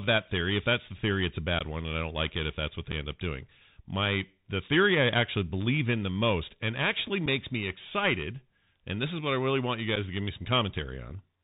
that theory. If that's the theory, it's a bad one, and I don't like it if that's what they end up doing. My the theory I actually believe in the most and actually makes me excited, and this is what I really want you guys to give me some commentary on,